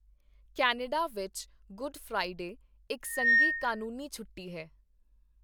Canada ਵਿੱਚ Good Friday ਇੱਕ ਸੰਘੀ ਕਾਨੂੰਨੀ ਛੋਟੀ ਹੈ।